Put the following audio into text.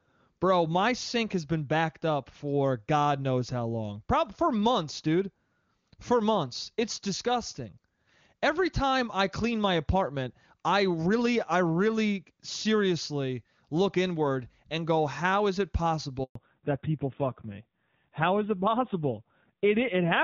Bro, my sink has been backed up for God knows how long. Probably for months, dude. For months. It's disgusting. Every time I clean my apartment, I really, I really seriously look inward and go, how is it possible that people fuck me? How is it possible? It, it,